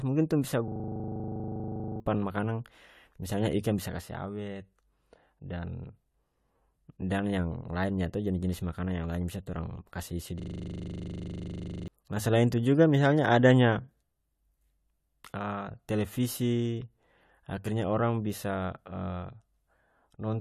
mungkin tong bisa simpan makanang misalnya ikan bisa kase awet dan- dan yang lainnya to jenis-jenis makanang yang lain bisa torang kase isi di nah selain itu juga misalnya adanya televisi akhirnya orang bisa nonton